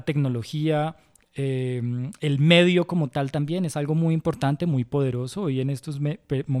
tecnología... Eh, el medio como tal también es algo muy importante, muy poderoso y en estos